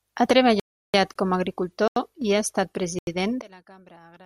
Ha treballat com agricultor i ha estat president de la Cambra Agrària de